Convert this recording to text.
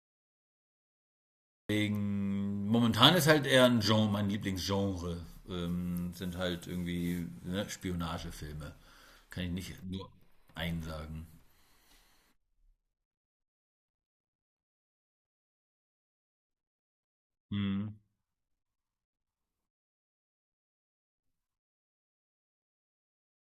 Deswegen, momentan ist halt eher ein Genre, mein Lieblingsgenre, ähm, sind halt irgendwie ne, Spionagefilme. Kann ich nicht nur einen sagen. Hm.